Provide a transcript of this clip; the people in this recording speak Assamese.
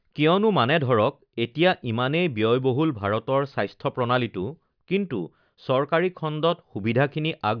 কিয়নো মানে ধৰক এতিয়া ইমানেই ব্যয়বহুল ভাৰতৰ স্বাস্থ্যপ্ৰণালীটো কিন্তু চৰকাৰী খণ্ডত সুবিধাখিনি